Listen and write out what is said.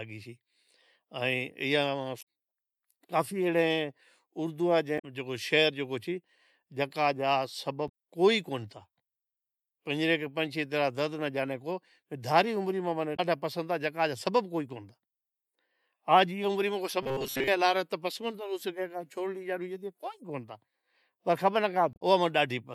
لاگے سے۔ ایئا کافی اہڑیں اردو را جکو شعر جکو چھی جے کا جا سبب کوئی کون سا پنجرے کا پنچھی تیرا درد ناں جانے کو دھاری عمر میں منیں ڈاڈھا پسند آیا جے کا سبب کوئی کون اے آج ای عمر میں سبب جانڑے تو پس منظر کوئی کون تھا پر خبر نا کہ او ڈاڈھی